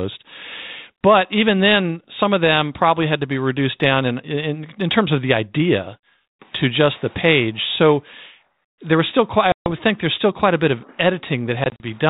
post. But even then, some of them probably had to be reduced down in, in, in terms of the idea to just the page. So, there was still quite. would think there's still quite a bit of editing that had to be